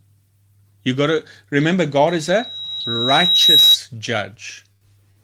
You got to remember God is a righteous judge.